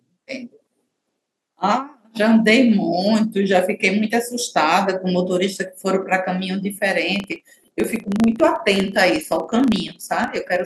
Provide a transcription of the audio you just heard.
entendo. Ah, já andei muito, já fiquei muito assustada com motoristas que foram para caminho diferente. Eu fico muito atenta a isso, ao caminho, sabe? Eu quero